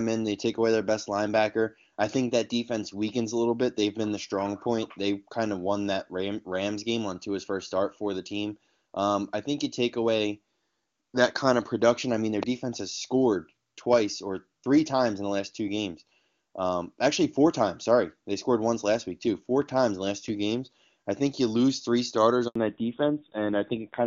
they take away their best linebacker. I think that defense weakens a little bit. They've been the strong point. They kind of won that Ram, Rams game on Tua's first start for the team. Um, I think you take away that kind of production. I mean, their defense has scored twice or three times in the last two games. Um, actually, four times. Sorry, they scored once last week too. Four times last two games. I think you lose three starters on that defense, and I think it kind